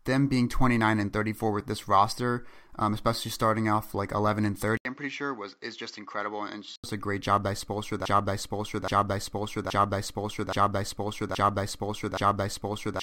them being 29 and 34 with this roster, um, especially starting off like 11 and 30, I'm pretty sure was is just incredible and such a great job by Spoelstra that